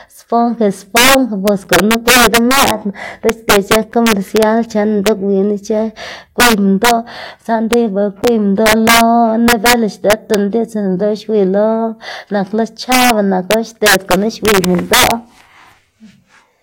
spon esponja bos gunu gwiy demëꞌdná diꞌt xded ic̲h̲ë comercial chen minndoꞌ win ic̲h̲ë gwiy minndoꞌ saꞌnde bela gwiy minndoꞌ lo novela xdedtaná diꞌdz sinda lëꞌ minndoꞌ xwiy lo nak lo chavo nak or xded gunu xwiy minndoꞌ.